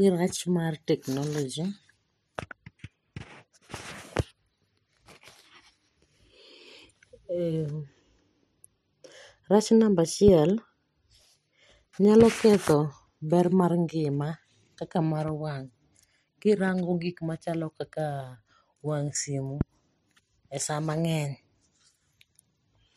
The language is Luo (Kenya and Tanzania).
rach mar teknoloji. Ee rach namba achiel, nyalo ketho ber mar ngima kaka mar wang' kirango gik machalo kakaa wang' simu e saa mang'eny.